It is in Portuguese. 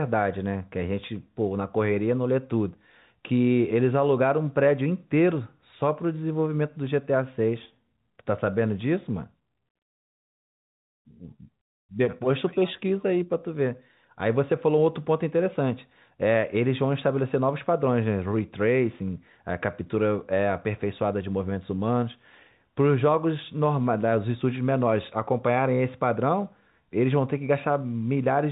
verdade, né? Que a gente, pô, na correria não lê tudo. Que eles alugaram um prédio inteiro só pro desenvolvimento do GTA VI. Tu tá sabendo disso, mano? Depois tu pesquisa aí pra tu ver. Aí você falou um outro ponto interessante. É, eles vão estabelecer novos padrões, né? Retracing, a captura é, aperfeiçoada de movimentos humanos. Para os jogos normais, os estúdios menores acompanharem esse padrão, eles vão ter que gastar milhares